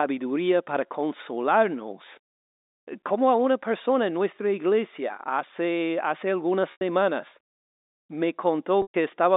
sabiduría, para consolarnos. Como a una persona en nuestra iglesia hace, hace algunas semanas, me contó que estaba